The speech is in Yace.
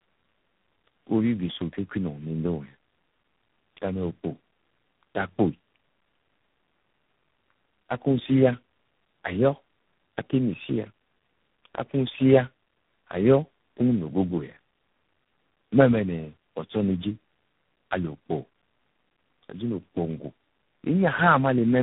o'h-wui be-so;h juo-jui norn neidoh-yah tah-meh okpo tah-kpoi. Akusi-yah, ah-yor aku-mi-si-yah, akun si-yah, ayor-kun no-go-go yah meh-meh nii or-tchorneijei alo-kpo, azi-no-kpongo inyah-haaah-ah-meh ali-meh-meh,